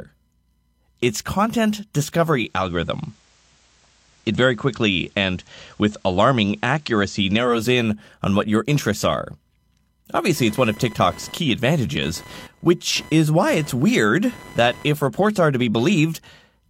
its content discovery algorithm. It very quickly and with alarming accuracy narrows in on what your interests are. Obviously, it's one of TikTok's key advantages, which is why it's weird that if reports are to be believed,